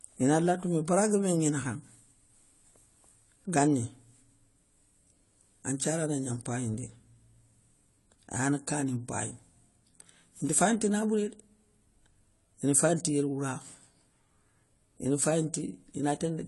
ina lato mé bara guébé nŋi nakhanŋa. Gani an nthiarana gna mpayindini aya na kani mpayini, inte fayini ti nabouré dé, ine fayini ti yérwourakhou, ine fayini ti inatande